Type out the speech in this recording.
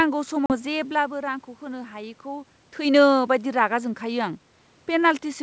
होनांगौ समाव जेब्लाबो रांखौ होनो हायैखौ थैनोबायदि रागाजोंखायो आं, पेनालटिसो